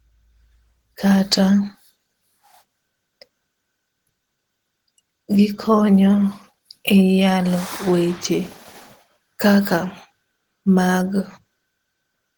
kata gikonyo e yalo weche kaka mag